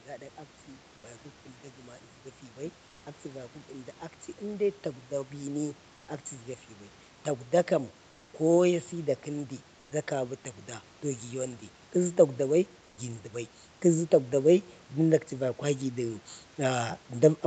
gada akchi vaiko ənda gəma əʒga fibai, akchi vaiko ənda, akchi indai takwda bini akchi əʒga fibi, takwda kam ko ya sida kəndi ʒa kabi takwda to giyau əndi. kəʒa takwda bai gi əndi bai, kəʒa takwda bai dən akchi vai kagi dən ah əmdan akchi